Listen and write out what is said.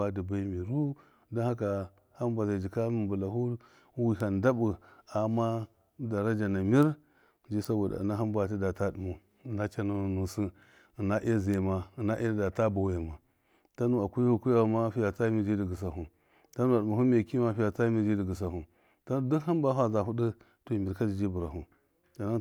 ndi bai mɨru dɔn haka hamba zai jika mun bulahu wiham ndabu aghama daraja namɨr ji sabɔda ina hamba data dimai ina cɔnanɔ nusɨ ina azama ina inadata bawaima tanu a kwifu kwiyama fiya tsa! Mɨr ndi bawaihu tanga dimaha makima fiya tsamɨr ndi bawahu dɔn duk hamba faa zahudɔ tɔ kamɨr ji buraha cɔnakṫ